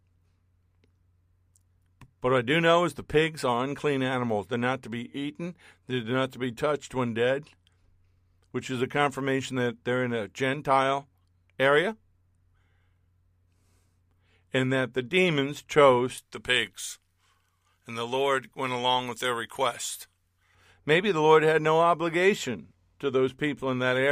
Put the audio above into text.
But I do know is the pigs are unclean animals. They're not to be eaten, they're not to be touched when dead, which is a confirmation that they're in a Gentile area and that the demons chose the pigs. And the Lord went along with their request. Maybe the Lord had no obligation to those people in that